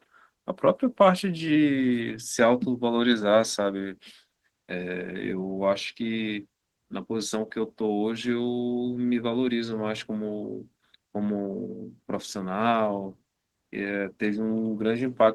a própria parte de se autovalorizar, sabe? É, eu acho que na posição que eu tô hoje, eu me valorizo mais como, como profissional. É, teve um grande impacto